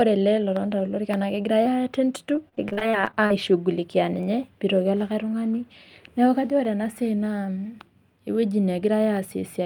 Ore ele otonita tolorika naa kegirai attend to kegirai aishugulikia ninye pee elotu likae tung'ani, neeku kadolta ena siai ena euwi